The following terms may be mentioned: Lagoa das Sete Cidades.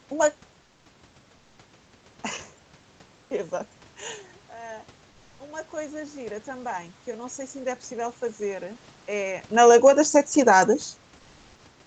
uma, exato. Ah, uma coisa gira também, que eu não sei se ainda é possível fazer, é na Lagoa das Sete Cidades,